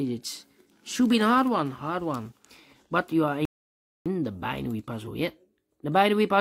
digits. Should be a hard one, hard one. But you are in the binary puzzle, yeah? The binary